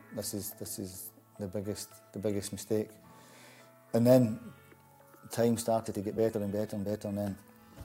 this is, this is the, biggest, the biggest mistake. And then time started to get better and better and better, and then